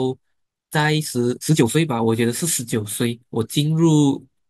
在十十九岁吧，我觉得是十九岁，我进入